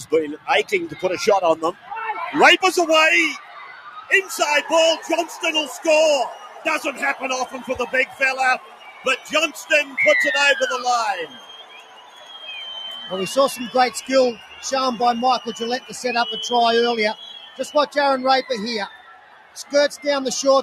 been aching to put a shot on them. Raper's away. Inside ball. Johnston will score. Doesn't happen often for the big fella, but Johnston puts it over the line. Well, we saw some great skill shown by Michael Gillette to set up a try earlier. Just watch Aaron Raper here. Skirts down the short